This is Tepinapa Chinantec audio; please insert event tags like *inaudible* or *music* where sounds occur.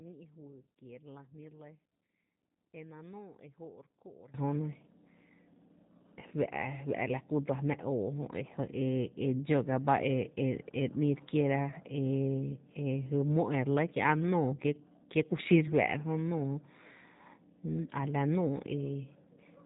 ñí’ fyy kieera, e kiee’ e ná’ nóoó re kóó’ ra jö, fa’ *hesitation* fá la kú dsa jmⱥⱥ e *hesitation* e dxó ga e *hesitation* e e re ‘ni re kiera, e *hesitation* e jy mó e re lɇ kiä’ nóoó kie’ *hesitation* kié’ kuxí ɇ re fⱥⱥ’ra jöne a la nóoó e